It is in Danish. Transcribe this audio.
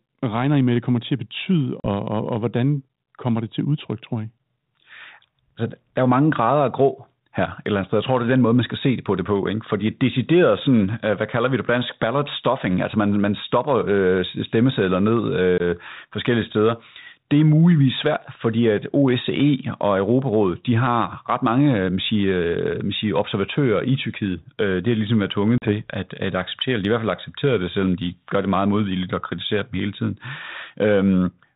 regner I med, det kommer til at betyde, og, og, og hvordan kommer det til udtryk, tror I? Altså, der er jo mange grader af grå her et eller andet sted. Jeg tror, det er den måde, man skal se det på det på. Ikke? Fordi decideret sådan, øh, hvad kalder vi det blandt ballot stuffing, altså man, man stopper øh, stemmesedler ned øh, forskellige steder, det er muligvis svært, fordi at OSCE og Europarådet, de har ret mange øh, man siger, øh, man siger, observatører i Tyrkiet. Det har ligesom været tvunget til at, at acceptere, de i hvert fald accepteret det, selvom de gør det meget modvilligt og kritiserer dem hele tiden. Øhm,